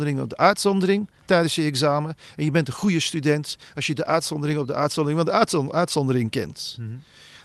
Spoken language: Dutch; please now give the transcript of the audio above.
op de uitzondering tijdens je examen. En je bent een goede student als je de uitzondering op de uitzondering van de uitzondering kent. Mhm.